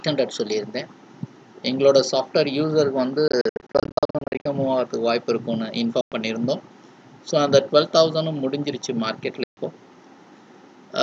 hundred சொல்லியிருந்தேன் எங்களோட software யூசருக்கு வந்து டுவெல் தௌசண்ட் வரைக்கும் மூவ் ஆகிறதுக்கு வாய்ப்பு இருக்கும்னு இன்ஃபார்ம் பண்ணியிருந்தோம் ஸோ அந்த டுவெல் தௌசண்டும் முடிஞ்சிருச்சு மார்க்கெட்டில் இப்போது